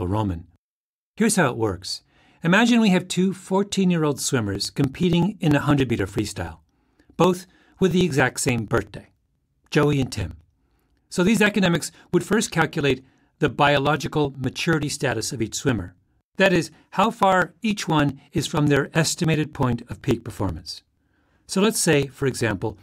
Romann. Here's how it works. Imagine we have two 14 year old swimmers competing in a 100 meter freestyle, both with the exact same birthday Joey and Tim. So these academics would first calculate the biological maturity status of each swimmer. That is, how far each one is from their estimated point of peak performance. So let's say, for example,